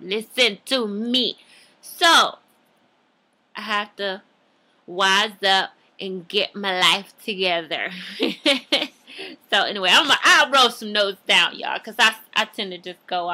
Listen to me. So, I have to wise up and get my life together. so, anyway, I'm gonna, I'll roll some notes down, y'all, because I, I tend to just go